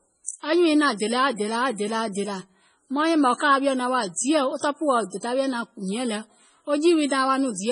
maŋ yɛ̀mɛ̀ kȧa wiɔ̀ naŋ wa diè, wo tɔpùɔ dèda wiɔ̀ naŋ hiɛ̀ŋ lɛ wo jiì wii nauŋ wa nɔŋ diè